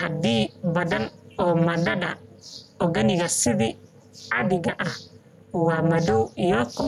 xaddi badan oo maadada organic sida caadiga ah waa madow iyo